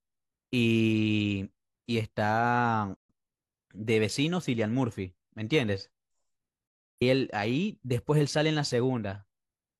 y, y está de vecino Cillian Murphy, ¿me entiendes? ahí, él, ahí después él sale en la segunda.